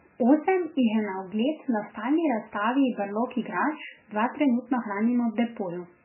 Osem jih je na ogled na stalni razstavi Brlog igrač, dva trenutno hranimo v depoju.